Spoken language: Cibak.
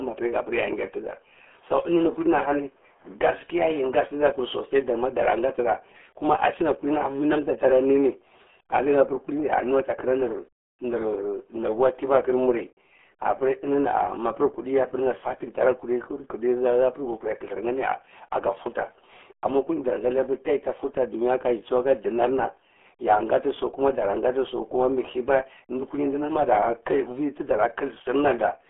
ma apri yangyar tdar so ini in dudini ni ahani gaskiya yinga sdar kur sosai dar mo daranga tra kuma ashna kubai avi namidar tara nai ni adi hapr kulini nutwer a wal kibakar mbri apri ini ni aa mapr gudi apr ni fati tarh haha aprgkrai kthraet ni aga pata amma kulini dar halai apr tayita furta domin haka yi suaka dnar na yangati su kuma darnagati su kuma miyi thibae ada kf vi dar akr srnanda